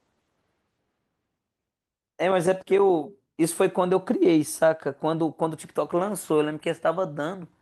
É, mas é porque eu isso foi quando eu criei, saca? Quando quando o TikTok lançou, eu lembro que eu estava dando.